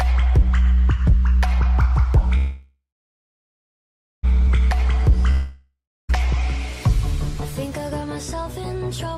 think I got myself in